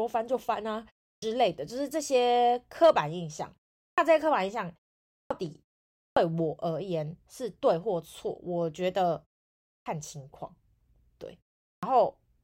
翻就翻啊之类的，就是这些刻板印象。那这些刻板印象到底对我而言是对或错？我觉得看情况。然后，